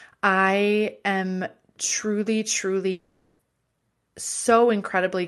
I am truly, truly so incredibly